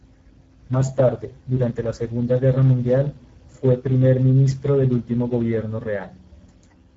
Más tarde, durante la Segunda Guerra Mundial, fue primer ministro del último gobierno real.